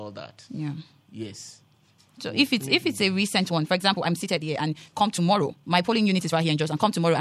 all that. Yeah. Yes. So if it's if it's a recent one, for example, I'm seated here and come tomorrow, my polling unit is right here in Jos, and come tomorrow, I'm